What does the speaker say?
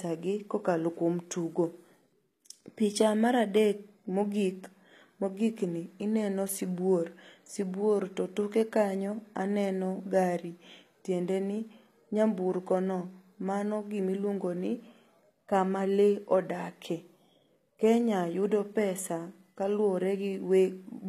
pesa gi kokalo kuom tugo. Picha maradek mogik, mogikni ineno sibuor to toke kanyo aneno gari tiendeni nyamburkono mano gimiluongoni kama lee odake. Kenya yudo pesa kaluore gi welo